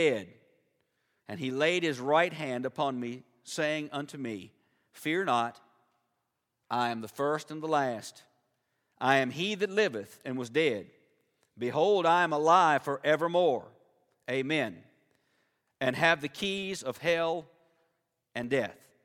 dead. And he laid his right hand upon me, saying unto me, Fear not, I am the first and the last. I am he that liveth and was dead. Behold, I am alive for evermore Amen. And have the keys of hell and death.